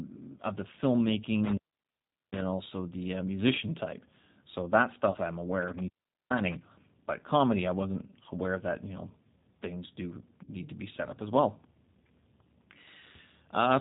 of the filmmaking also the uh, musician type. So that stuff I'm aware but comedy I wasn't aware that you know things do need to be set up as well. Uh,